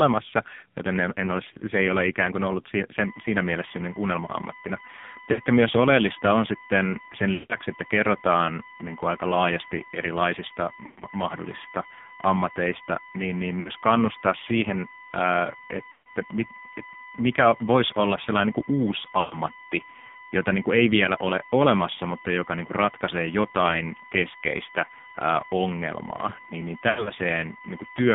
olemassa, joten en, en ole, se ei ole ikään kuin ollut siinä, sen, siinä mielessä niin unelma-ammattina. Mutta ehkä myös oleellista on sitten sen lisäksi, että kerrotaan niin kuin aika laajasti erilaisista ma- mahdollisista ammateista, niin, niin myös kannustaa siihen, että, että mit, mikä voisi olla sellainen niin kuin uusi ammatti, jota niin kuin ei vielä ole olemassa, mutta joka niin kuin ratkaisee jotain keskeistä ää, ongelmaa, niin, niin tällaiseen niin kuin